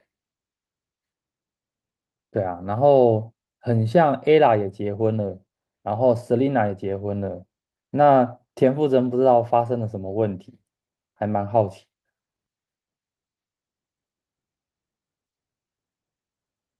对啊，然后很像 ella 也结婚了，然后 Selina 也结婚了，那田馥甄不知道发生了什么问题，还蛮好奇。